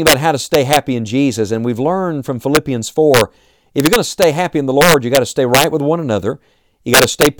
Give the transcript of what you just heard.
about how to stay happy in Jesus, and we've learned from Philippians 4 if you're going to stay happy in the Lord, you've got to stay right with one another. You've got to stay